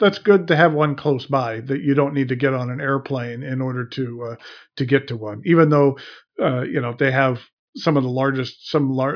That's good to have one close by that you don't need to get on an airplane in order to uh, to get to one. Even though uh, you know they have some of the largest, some lar-